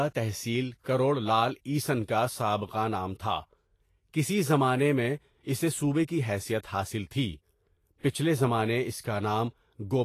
تحصیل کروڑ لعل عیسن کا سابقہ نام تها کسی زمانے اسے صوبہ کی حیثیت حاصل تهی پچهلے زمانے میں اس کا نام